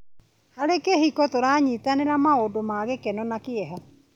Harĩ kĩhiko, tũranyitanĩra maũndũ ma gĩkeno na kĩeha.